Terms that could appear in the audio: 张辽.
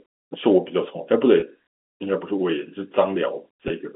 是我比较崇，哎，不对，应该不是魏延，是张辽这个人，